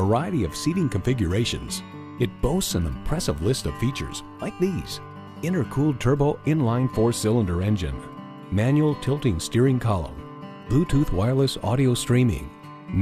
variety of seating configurations. It boasts an impressive list of features like these. Intercooled turbo inline four-cylinder engine, manual tilting steering column, Bluetooth wireless audio streaming,